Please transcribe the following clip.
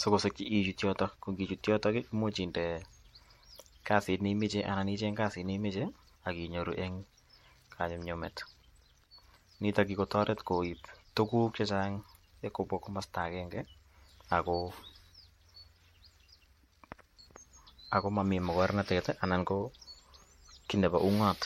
si kosikchi ichut yotok. Ko ngichut yotok imuch kasiit ne imache anan icheng' kasit ne imache ak inyoru eng' kanyumnyumet. Nitok ko kikotaewt koip tuguk che chang' kopwa komasta agenge ako mami makornatet anan ko ki nepa ung'at